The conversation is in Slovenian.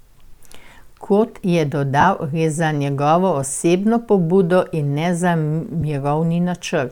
Kot je dodal, gre za njegovo osebno pobudo in ne za mirovni načrt.